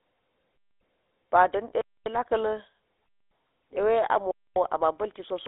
ba̱ ɗanɗe la̱ka̱l dewa̱i amo a ma̱n pa̱lti soso,